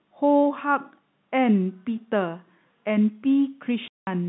Ho Hak Ean Peter and P Krishnan